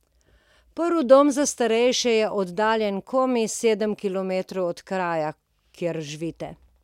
Prvi dom za starejše je oddaljen komaj sedem kilometrov od kraja, kjer živite!